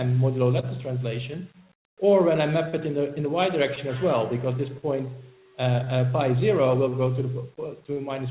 m modulo lattice translation, or when I map it in the in the y direction as well, because this point uh, uh, pi zero will go to the to minus